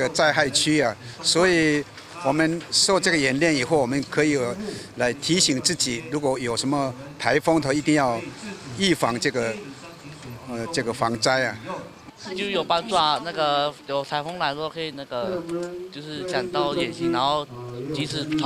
个灾害区啊，所以。我们受这个演练以后，我们可以来提醒自己，如果有什么台风，它一定要预防这个，呃，这个防灾啊。就有帮助啊，那个有台风来的时候可以那个，就是想到演习，然后及时逃